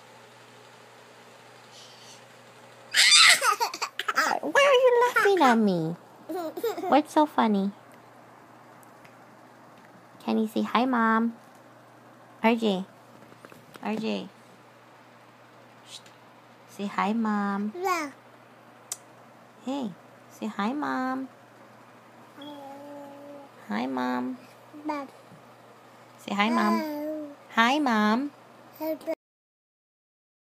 Why are you laughing at me? What's so funny? Can you say hi, mom? RJ. RJ. Say hi, mom. Hey, say hi, mom. Hi, Mom. Mom. Say hi, Mom. Hi, Mom. Why